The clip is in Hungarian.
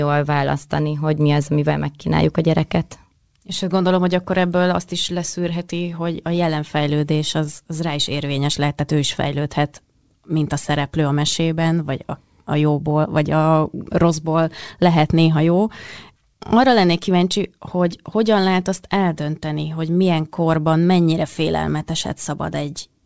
jól választani, hogy mi az, amivel megkínáljuk a gyereket. És gondolom, hogy akkor ebből azt is leszűrheti, hogy a jelen fejlődés az, az rá is érvényes lehet, tehát ő is fejlődhet, mint a szereplő a mesében, vagy a, a jóból, vagy a rosszból lehet néha jó. Arra lennék kíváncsi, hogy hogyan lehet azt eldönteni, hogy milyen korban mennyire félelmeteset szabad egy,